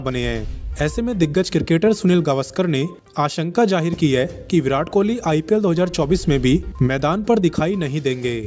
बने हैं ऐसे में दिग्गज क्रिकेटर सुनील गावस्कर ने आशंका जाहिर की है कि विराट कोहली आईपीएल 2024 में भी मैदान पर दिखाई नहीं देंगे